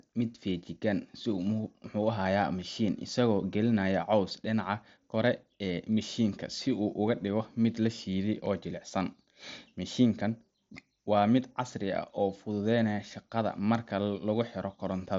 mid si feejigan u haya mishiinka, isaga oo gelinaya cawska dhinaca kore ee mishiinka si uu uga dhigo mid la shiiday oo jilicsan. Mishiinkan waa mid casri ah oo fududeynaya shaqada marka lagu xiro korontada.